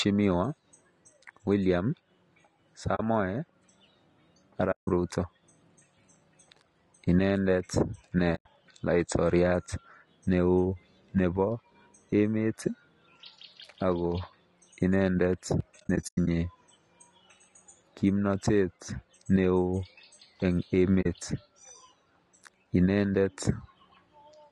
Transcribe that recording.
mweshimiwa William Samoei Arap Ruto. Inendet ne laitoriat neo nepo emet ako inendet netinye kimnotet neo eng emet. Inendet